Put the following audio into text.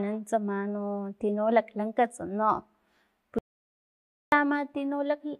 tsama no tino laklankatsa no pus ama tino lhak